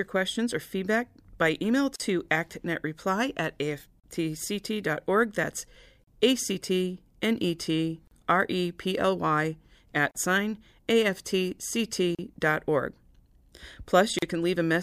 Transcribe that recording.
questions or feedback by email to actnetreply at aftct.org. That's A C T N E T R E P L Y at sign aftct.org. Plus, you can leave a